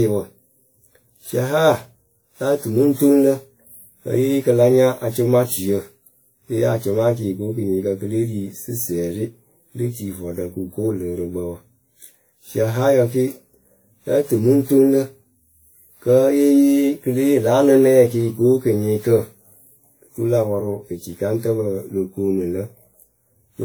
yɨ wɔ, fiahaa lǝ́ǝ tɨ mɨ ŋ toŋ lǝ kǝ́ yée yee kɨ la nya acʊmatuyǝ le yee acʊmaa kɨ yɨ ko kɨnyɩɩkǝ kɨ le ri sɩsiɛrɩ kɨ le tii vɔɔɖǝ kɨ wɨ ko wɨlɨɨrɨkpǝ wǝ Fiahayǝ ke lǝ́ǝ tɨ mɨ ŋ toŋ lǝ kǝ́ yée yee kɨ le yee lǎ anɨnɛɛ kɨ yɨ ko kɨnyɩɩkǝ oturu la pɔrʊ ecikaŋtǝpǝ lo koonu lǝ